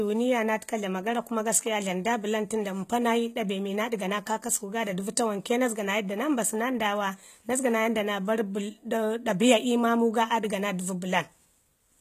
duu niya naak təka dlama gara. Kuma gaskiya dlamu da bəlam tənda npa naa iyu ii ɗa be mi naa ɗəga naa kaakasku ga da dəru lawante na zəga naa yadda nibasu naa ndaawa, na zəga naa yanda naa bari ɗabi'a ii maamu ga aa ɗəga naa dəvu bəlan